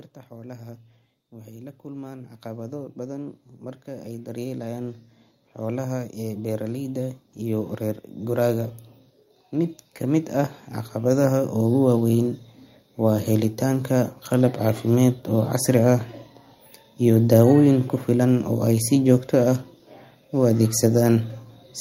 xoolaha, waxay la kulmaan caqabado badan marka ay daryeelayaan xoolaha ee beeraleyda iyo reer guuraaga. Mid ka mid ah caqabadaha ugu waaweyn waa helitaanka qalab caafimaad oo casri ah iyo daawooyin ku filan oo ay si joogto ah u adeegsadaan.